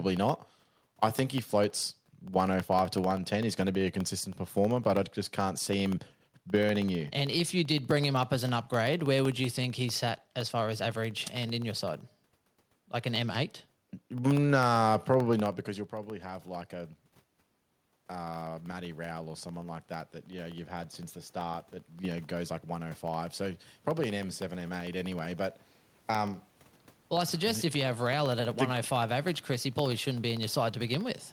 not. I think he floats 105 to 110. He's going to be a consistent performer, but I just can't see him burning you. And if you did bring him up as an upgrade, where would you think he sat as far as average and in your side? Like an M8? Nah, probably not because you'll probably have like a uh, Matty Rowell or someone like that that you know you've had since the start that you know goes like 105. So probably an M7 M8 anyway. But um, well, I suggest if you have Rowell at a 105 the, oh average, Chris, he probably shouldn't be in your side to begin with.